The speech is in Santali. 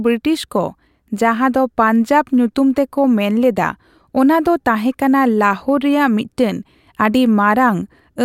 ᱵᱨᱤᱴᱤᱥ ᱠᱚ ᱡᱟᱦᱟᱸ ᱫᱚ ᱯᱟᱧᱡᱟᱵᱽ ᱧᱩᱛᱩᱢ ᱛᱮᱠᱚ ᱢᱮᱱᱞᱮᱫᱟ ᱚᱱᱟ ᱫᱚ ᱛᱟᱦᱮᱸ ᱠᱟᱱᱟ ᱞᱟᱦᱳᱨ ᱨᱮᱭᱟᱜ ᱢᱤᱫᱴᱟᱝ ᱟᱹᱰᱤ ᱢᱟᱨᱟᱝ